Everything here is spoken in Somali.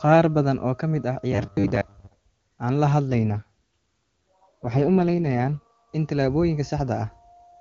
Qaar badan oo ka mid ah ciyaartoyda aan la hadlayna waxay u maleynayaan in tillaabooyinka saxda ah